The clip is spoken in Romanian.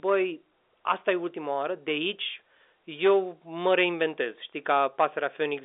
băi, asta e ultima oară, de aici eu mă reinventez, știi, ca pasărea Phoenix